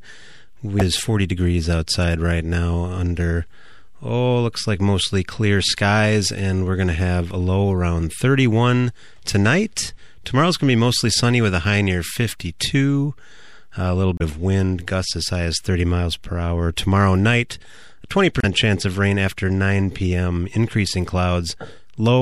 We is 40 degrees outside right now, under, oh, looks like mostly clear skies, and we're going to have a low around 31 tonight. Tomorrow's going to be mostly sunny with a high near 52 a little bit of wind, gusts as high as 30 miles per hour. Tomorrow night, 20% chance of rain after 9 p.m., increasing clouds, low